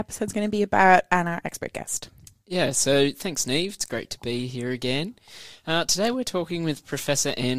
episode is going to be about and our expert guest? Yeah, so thanks, Neve. It's great to be here again. Uh, today we're talking with Professor Andrew